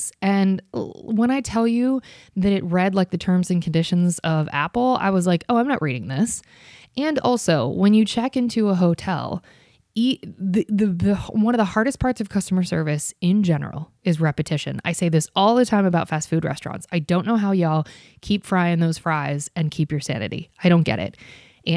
And when I tell you that it read like the terms and conditions of Apple, I was like, oh, I'm not reading this. And also, when you check into a hotel, e- the, the, the, one of the hardest parts of customer service in general is repetition. I say this all the time about fast food restaurants. I don't know how y'all keep frying those fries and keep your sanity. I don't get it.